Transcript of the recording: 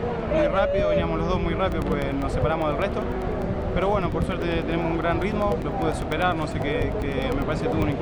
muy rápido, veníamos los dos muy rápido, pues nos separamos del resto. Pero bueno, por suerte tenemos un gran ritmo, lo pude superar, no sé qué, me parece que tuvo un